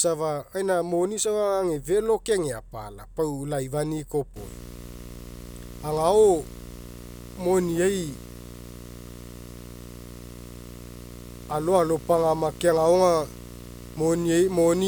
safa gaina moni safa ega felo ke ega apala pau laifani'i koa iopoga. Agao moniai aloalopagama ke agao aga moniai moni